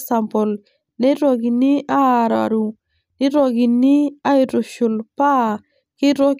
aaisambol neitokini arrarru neitokini aaitushul paa keitokoni